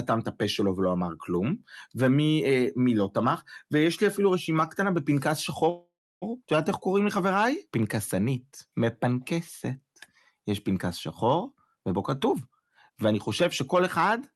סתם את הפה שלו ולא אמר כלום, ומי אה, מי לא תמך, ויש לי אפילו רשימה קטנה בפנקס שחור, את יודעת איך קוראים לי חבריי? פנקסנית, מפנקסת. יש פנקס שחור, ובו כתוב. ואני חושב שכל אחד